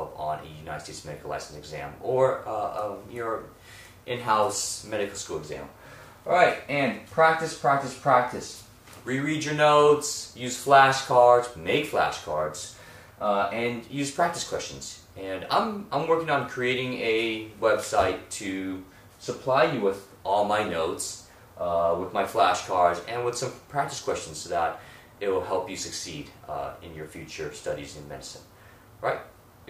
up on a United States medical license exam or uh, um, your in-house medical school exam. All right, and practice, practice, practice. Reread your notes, use flashcards, make flashcards, uh, and use practice questions. And I'm, I'm working on creating a website to supply you with all my notes, uh, with my flashcards, and with some practice questions so that it will help you succeed uh, in your future studies in medicine. right?